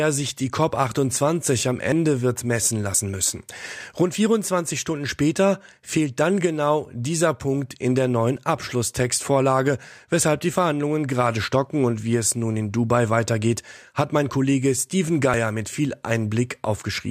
der sich die COP28 am Ende wird messen lassen müssen. Rund 24 Stunden später fehlt dann genau dieser Punkt in der neuen Abschlusstextvorlage, weshalb die Verhandlungen gerade stocken und wie es nun in Dubai weitergeht, hat mein Kollege Steven Geier mit viel Einblick aufgeschrieben.